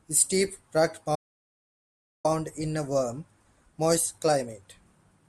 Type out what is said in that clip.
Steep, rugged found in a warm, moist climate.